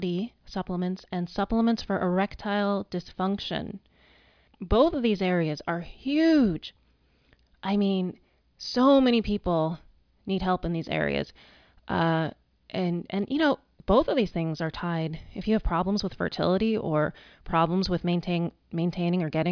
supplements and supplements for erectile dysfunction. Both of these areas are huge. I mean, so many people need help in these areas. Uh, and and you know, both of these things are tied. If you have problems with fertility or problems with maintain, maintaining or getting